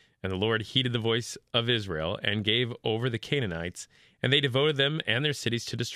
And the Lord heeded the voice of Israel and gave over the Canaanites, and they devoted them and their cities to